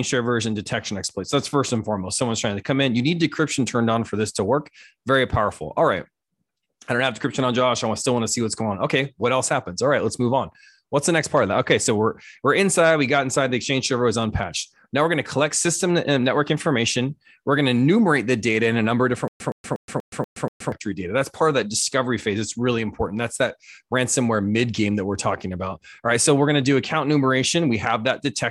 servers and detection exploits. That's first and foremost. Someone's trying to come in. You need decryption turned on for this to work. Very powerful. All right. I don't have decryption on Josh. I still want to see what's going on. Okay. What else happens? All right, let's move on. What's the next part of that? Okay. So we're, we're inside. We got inside the exchange server was unpatched. Now we're going to collect system and network information. We're going to enumerate the data in a number of different Directory data. That's part of that discovery phase. It's really important. That's that ransomware mid game that we're talking about. All right, so we're going to do account enumeration. We have that detection,